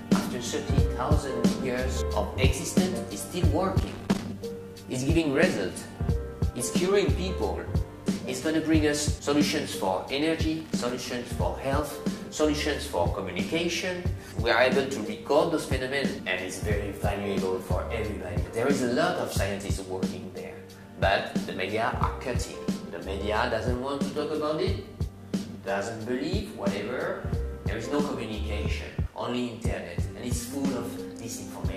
After 30,000 years of existence, it's still working. It's giving results. It's curing people. It's going to bring us solutions for energy, solutions for health, solutions for communication. We are able to Gordos phenomenon and it's very valuable for everybody. There is a lot of scientists working there, but the media are cutting. The media doesn't want to talk about it, doesn't believe, whatever. There is no communication, only internet, and it's full of disinformation.